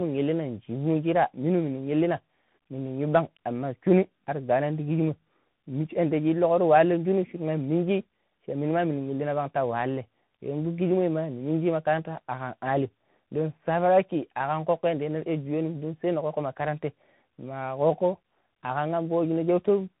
yiilinan nshingibura minu mulangai mina yiminji bang aman chilun ɗarendijikimo muchan ya induku bogoro wahalan shinu kaiji nan minji shaniminan minangagam wahalei yanzu kijimoi ma naminji kainaka agamali don sabaraki agam kokai dii juranium sai na kokko makarantei yi ma kokko agam jan boji mai naushon